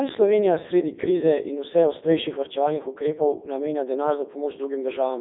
Slovenija sredi krize in vse ostrejših varčevalnih ukrepov namenja denar za pomoč drugim državam,